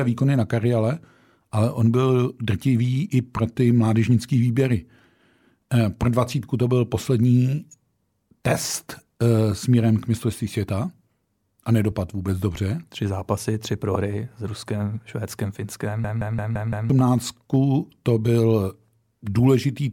a výkony na kariále, ale on byl drtivý i pro ty mládežnické výběry. Eh, pro dvacítku to byl poslední test eh, směrem k mistrovství světa a nedopad vůbec dobře. Tři zápasy, tři prohry s Ruskem, Švédskem, Finskem. osmnáctku to byl důležitý